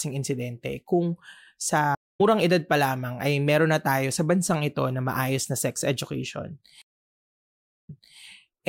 insidente kung sa murang edad pa lamang ay meron na tayo sa bansang ito na maayos na sex education.